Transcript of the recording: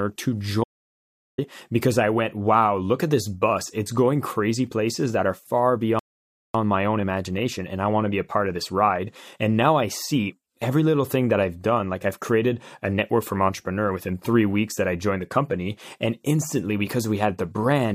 to join because I went, wow, look at this bus. It's going crazy places that are far beyond my own imagination, and I want to be a part of this ride. And now I see every little thing that I've done, like I've created a network from entrepreneur within three weeks that I joined the company. And instantly, because we had the brand,